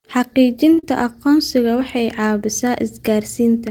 Xaqiijinta aqoonsiga waxay ka caawisaa isgaarsiinta.